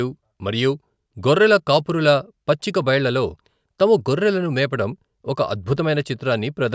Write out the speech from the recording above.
మరియు గొర్రెల కాపరులు పచ్చిక బయళ్లలో తమ గొర్రెలను మేపడం ఒక అద్భుతమైన చిత్రాన్ని